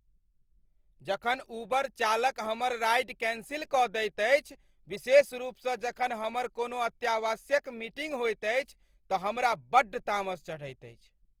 जखन उबर चालक हमर राइड कैंसिल कऽ दैत अछि विशेष रूपसँ जखन हमर कोनो अत्यावशयक मीटींग होइत अछि तऽ हमरा बड्ड तामस चढ़ैत अछि।